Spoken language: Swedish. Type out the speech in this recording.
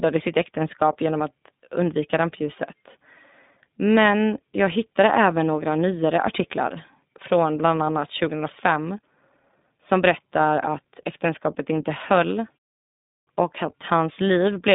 räddade sitt äktenskap genom att undvika rampljuset. Men jag hittade även några nyare artiklar från bland annat 2005 som berättar att äktenskapet inte höll och att hans liv blev